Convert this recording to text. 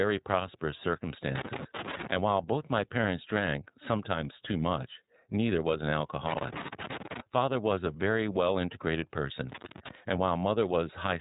very prosperous circumstances, and while both my parents drank, sometimes too much, neither was an alcoholic. Father was a very well integrated person, and while mother was high